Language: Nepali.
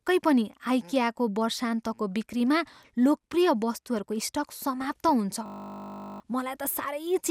पनि आइकियाको वर्षान्तको बिक्रीमा लोकप्रिय वस्तुहरूको स्टक समाप्त हुन्छ मलाई त साह्रै